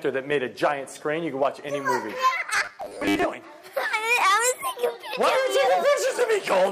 that made a giant screen, you could watch any movie. What are you doing? I, was thinking. pictures. Why are you taking pictures of me, Colton?